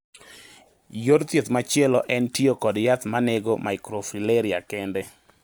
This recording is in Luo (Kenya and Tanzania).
Yor thieth machielo en tiyo kod yath manego microfilariae kende.